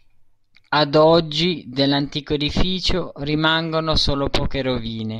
Ad oggi dell'antico edificio rimangono solo poche rovine.